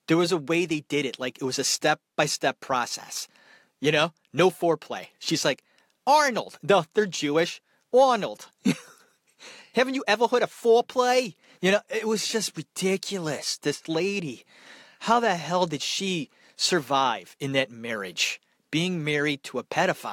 There was a way they did it, like it was a step by step process. You know, no foreplay. She's like, Arnold. No, they're Jewish. Arnold. Haven't you ever heard of foreplay? You know, it was just ridiculous. This lady, how the hell did she survive in that marriage, being married to a pedophile?